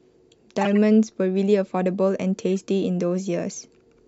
diamonds were really affordable and tasty in those years